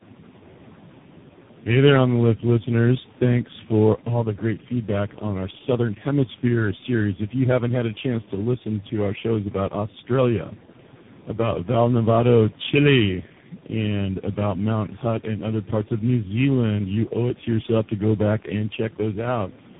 Hey there, on the lift listeners. Thanks for all the great feedback on our Southern Hemisphere series. If you haven't had a chance to listen to our shows about Australia, about Nevado, Chile, and about Mount Hutt and other parts of New Zealand, you owe it to yourself to go back and check those out.